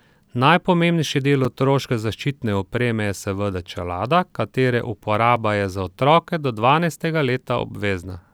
Najpomembnejši del otroške zaščitne opreme je seveda čelada, katere uporaba je za otroke do dvanajstega leta obvezna.